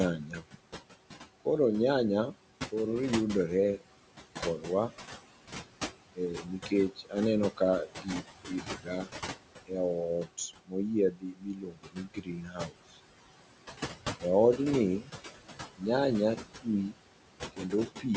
nyanya. Koro nyanya thor yudore korwa e nikech aneno ka gipidhega e ot moyiethi miluogoni green house. E odni, nyanya twi kendo pii